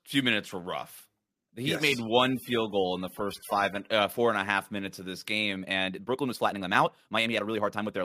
few minutes were rough. The Heat yes. made one field goal in the first five and uh, four and a half minutes of this game, and Brooklyn was flattening them out. Miami had a really hard time with their